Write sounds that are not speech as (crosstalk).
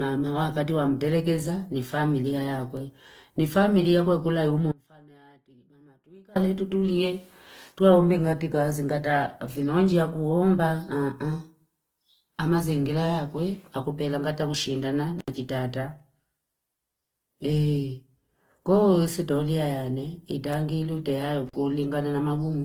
chimama wakati wa mtelekeza ni familia yakwe ni familia kwakolya ni tumika tutulie twaumbi ngati kazi ngataa vinonji akuomba (hesitation) amazingira akwe akupenda ngata kushindana ni chi tata (hesitation) koo sitoria yani itangilu tehayo kulingana na magumu